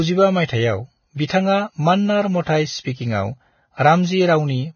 मायथाइयाव, बिथाङा मान्नार मथाई स्पीकिंआव रामजी रावनि